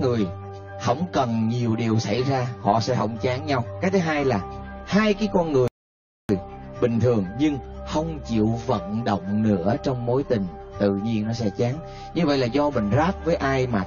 người không cần nhiều điều xảy ra họ sẽ không chán nhau cái thứ hai là hai cái con người bình thường nhưng không chịu vận động nữa trong mối tình tự nhiên nó sẽ chán như vậy là do mình ráp với ai mà